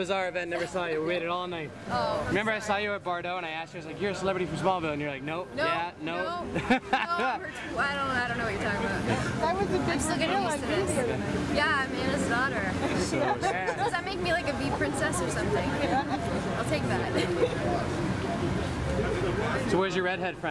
bizarre event, never saw you. We waited all night. Oh. Remember sorry. I saw you at Bardot and I asked you, I was like, you're a celebrity from Smallville. And you're like, nope, no, yeah, no. No, no I, don't, I don't know what you're talking about. That was the big am still getting used to this. Yeah, I'm Anna's daughter. So Does that make me like a V princess or something? I'll take that. So where's your redhead friend?